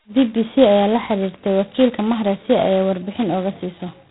BBC ayaa la xiriirtay wakiilka Mahrez si ay warbixin uga siiso.